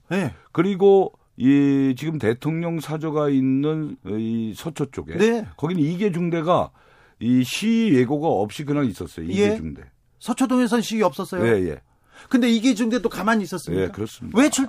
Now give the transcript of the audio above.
네. 그리고 이 지금 대통령 사저가 있는 이 서초 쪽에 네. 거기는 이계 중대가 이시 예고가 없이 그냥 있었어요. 예. 이계 중대. 서초동에선 시위 없었어요. 예, 예. 근데 이계 중대도 가만히 있었습니다. 예, 그렇습니다. 왜